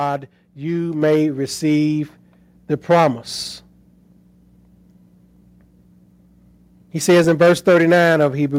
God, you may receive the promise. He says in verse 39 of Hebrews